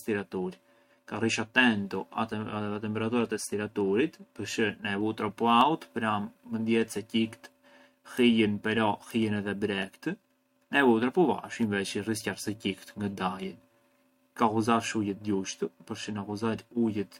stiratur, ka rrish attentu te a temperatura të stiraturit, përçë na e vu troppu autu mënd jetë se qikët hijën ma hijën edhe brekt, na e vu troppu vashu inveçi risqar se qikët ngë dajën, ka ghuzarsh ujët gjushtu, përçë na ghuzarë ujët